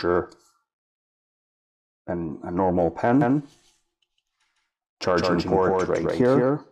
a normal pen. Charging port right here.